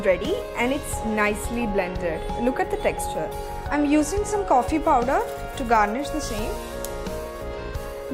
ready and it's nicely blended. Look at the texture. I'm using some coffee powder to garnish the same.